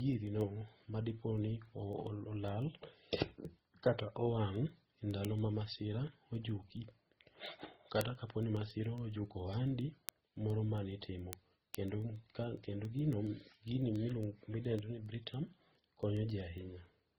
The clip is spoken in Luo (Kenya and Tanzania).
girino madiponi olal kata owang e ndalo ma masira ojuki ,kata kaponi masira ojuko ohandi mano mane itimo, kendo gino ma iluongo ni Britam konyo ji ahinya.